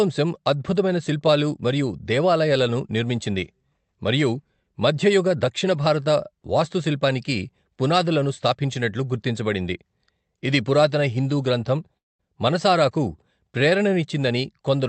అద్భుతమైన శిల్పాలు మరియు దేవాలయాలను నిర్మించింది మరియు మధ్యయుగ దక్షిణ భారత వాస్తుశిల్పానికి పునాదులను స్థాపించినట్లు గుర్తించబడింది, ఇది పురాతన హిందూ గ్రంథం మనసారాకు ప్రేరణనిచ్చిందని కొందరు